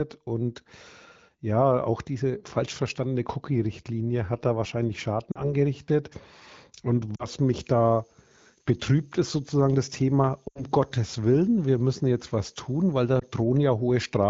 Und ja, auch diese falsch verstandene Cookie-Richtlinie hat da wahrscheinlich Schaden angerichtet. Und was mich da betrübt, ist sozusagen das Thema, um Gottes Willen, wir müssen jetzt was tun, weil da drohen ja hohe